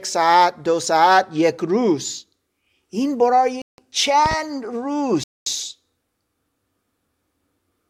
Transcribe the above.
ساعت دو ساعت یک روز این برای چند روز